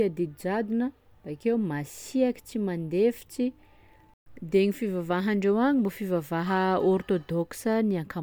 didy jadona bakeo masiaky tsy mandefitsy, de gny fivavahandreo agny mbo fivavaha ôrtôdoxa ny